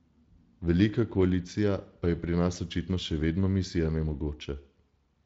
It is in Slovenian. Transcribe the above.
Velika koalicija pa je pri nas očitno še vedno misija nemogoče.